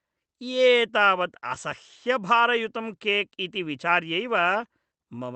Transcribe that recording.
एतावत् असह्यभारयुतं केक् इति विचार्यैव मम